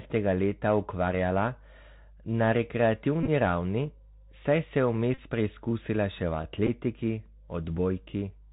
leta ukvarjala na rekreativni ravni, saj se je vmes preizkusila še v atletiki, odbojki